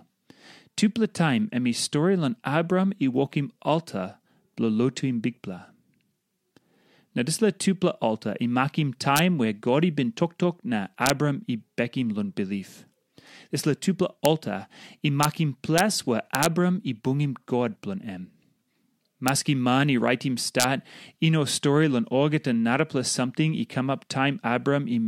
Tupla time emi story lan abram i walkim alta bló lotuim bigpla. Nadislä tupla alta i makim time where gori bin toktok na abram i bekim lund belief. Dislä tupla alta i makim place where abram i bungim god blun em. Maski mani him stat ino story lun orgetan plus something i come up time abram i